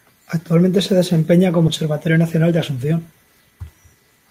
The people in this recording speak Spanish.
Actualmente se desempeña como Conservatorio Nacional de Asunción.